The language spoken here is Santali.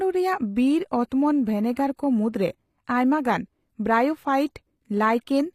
ᱨᱮᱭᱟᱜ ᱵᱤᱨ ᱚᱛᱢᱚᱱ ᱵᱷᱮᱱᱮᱜᱟᱨ ᱠᱚ ᱢᱩᱫᱽᱨᱮ ᱟᱭᱢᱟ ᱜᱟᱱ ᱵᱨᱟᱭᱳᱯᱷᱟᱭᱤᱴ, ᱞᱟᱭᱠᱮᱱ,